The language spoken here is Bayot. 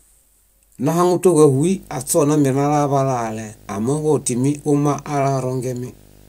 náhaŋutoġahuy aśonambenalabalale. Amooġom tímiomu alarongemi.